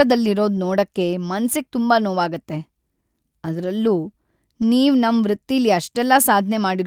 ಕಷ್ಟದಲ್ಲಿರೋದ್ ನೋಡಕ್ಕೆ ಮನ್ಸಿಗ್‌ ತುಂಬಾ ನೋವಾಗತ್ತೆ, ಅದ್ರಲ್ಲೂ ನೀವು ನಿಮ್‌ ವೃತ್ತಿಲಿ ಅಷ್ಟೆಲ್ಲ ಸಾಧ್ನೆ